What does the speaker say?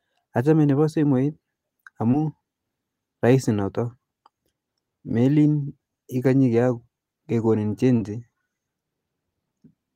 achame nepo simoit amu raisi noto, melin ikanyi kekonin chenji